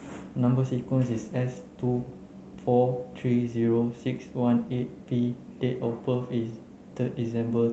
number sequence is S two four three zero six one eight P and date of birth is third December